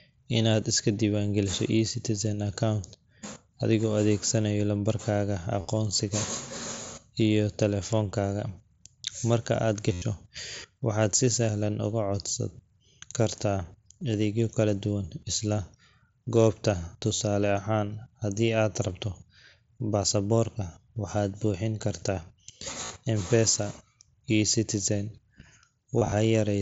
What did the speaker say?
inaad iska diiwaangeliso eCitizen account adiga oo adeegsanaya lambarkaaga aqoonsiga iyo taleefankaaga. Marka aad gasho, waxaad si sahlan uga codsan kartaa adeegyo kala duwan isla goobta. Tusaale ahaan, haddii aad rabto baasaboorka, waxaad buuxin kartaa foomka online ah, waxaadna bixin kartaa lacagta adeegga adiga oo adeegsanaya mobile money sida M-Pesa. eCitizen waxay